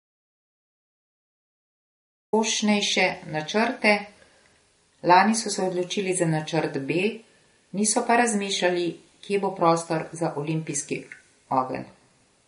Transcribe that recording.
razkošnejše načrte, lani so se odločili za načrt B, niso pa razmišljali, kje bo prostor za olimpijski ogenj.